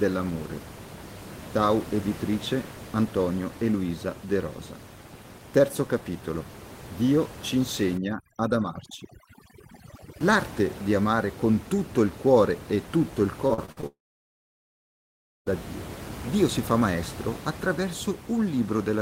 dell'amore. Tau editrice Antonio e Luisa De Rosa. Terzo capitolo. Dio ci insegna ad amarci. L'arte di amare con tutto il cuore e tutto il corpo Dio. Dio si fa maestro attraverso un libro della